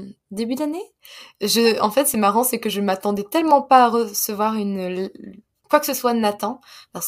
début d'année. en fait, c'est marrant, c'est que je m'attendais tellement pas à recevoir une quoi que ce soit de Nathan, parce